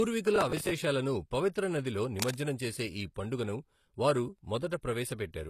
పూర్వీకుల అవశేషాలను పవిత్ర నదిలో నిమజ్జనం చేసే ఈ పండుగను వారు మొదట ప్రవేశపెట్టారు.